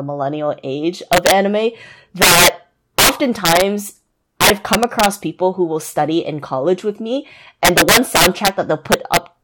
millennial age of anime that oftentimes I've come across people who will study in college with me and the one soundtrack that they'll put up